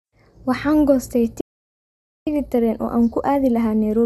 Waxaan goostay tigidh tareen oo aan ku aadi lahaa Nairobi